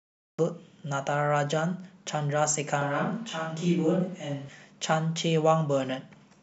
include Natarajan Chandrasekaran Chan Kim Boon and Chan Cheng Wah Bernard